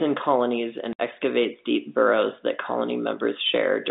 in colonies and excavates deep burrows that colony members share during